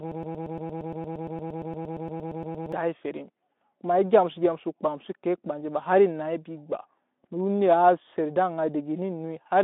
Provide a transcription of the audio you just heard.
dak eferem kuma egya mu so gyɛp ekpa mu xsoo ko ekpa enje ba har enai se ba onet a set ede aŋa daga eme ennui har